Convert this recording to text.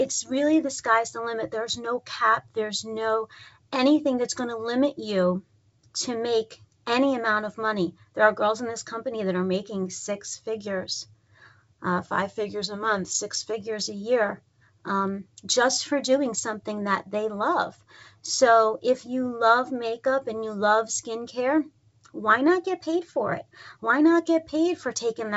it's really the sky's the limit. There's no cap, there's no anything that's going to limit you to make any amount of money. There are girls in this company that are making six figures, uh, five figures a month, six figures a year, um, just for doing something that they love. So if you love makeup and you love skincare, why not get paid for it? Why not get paid for taking